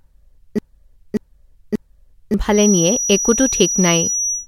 কোনফালে নিয়ে একোটো ঠিক নাই